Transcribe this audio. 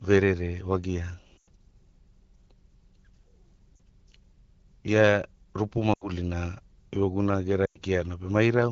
verere wagia. Ia, rupu magulina, ewagumuna gerai kia pema irau